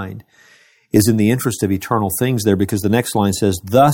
is in the interest of eternal things there because the next line says, thus